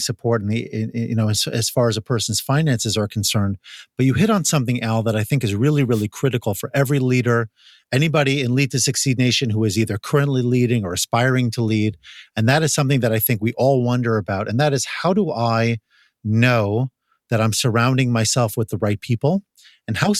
support in the in, you know as, as far as a person's finances are concerned. But you hit on something, Al, that I think is really really critical for every leader, anybody in Lead to Succeed Nation who is either currently leading or aspiring to lead, and that is something that I think we all wonder about, and that is how do I know that I'm surrounding myself with the right people? And how